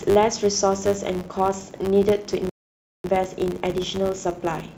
less resources and costs needed to invest in additional supply